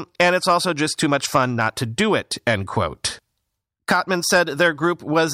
and it's also just too much fun not to do it, end quote. Kottmann said their group was